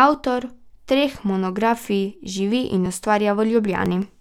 avtor treh monografij, živi in ustvarja v Ljubljani.